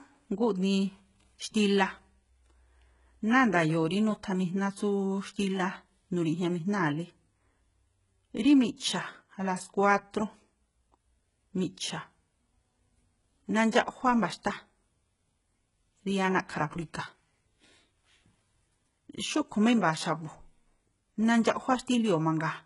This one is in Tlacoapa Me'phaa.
gúꞌdiin xtílá. Náa̱ nda̱yo̱o̱ rí nuthamijná tsú xtíla, nuri̱ꞌjñamijnáa̱lí. Rí miꞌcha̱, a las cuátrú miꞌcha̱ nandxaꞌjuá mba̱xtá rí yáá na̱ꞌkha̱ rajwriga̱. Xúꞌkhui̱ má i̱mba̱a̱ xa̱bu̱, nandxaꞌjuá xtíloo̱ mangaa̱,